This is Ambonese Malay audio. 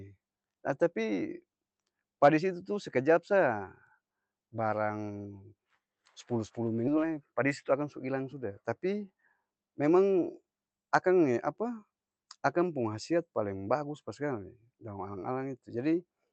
aa tapi, padis itu sekejap saa barang s'puluh-s'puluh menit lai padis tu akang su ilang sudah tapi, memang akang apa? Akang pung hasiat paleng bagus paskali daong alang-alang itu jadi,